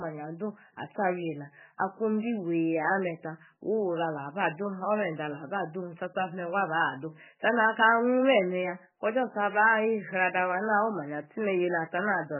miyin adung atsi-awielah akunibi weii aya meh ta wa woru alaba dung orende alaba dung tsa tsa awa adung sani ka anugung meme ya ko just aba irri-adawa na wa wu miyin atsi mme nielah ta na wa adoung